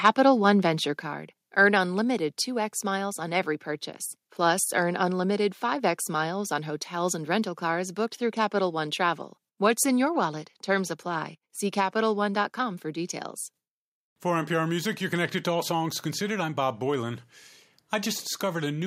Capital One Venture Card. Earn unlimited 2x miles on every purchase. Plus, earn unlimited 5x miles on hotels and rental cars booked through Capital One Travel. What's in your wallet? Terms apply. See CapitalOne.com for details. For NPR Music, you're connected to All Songs Considered. I'm Bob Boilen. I just discovered a new